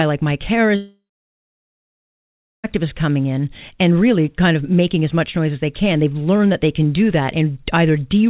like Mike Harris, activists coming in and really kind of making as much noise as they can. They've learned that they can do that and either derail